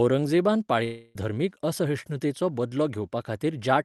औरंगजेबान पाळिल्ल्या धर्मीक असहिष्णुतेचो बदलो घेवपाखातीर जाट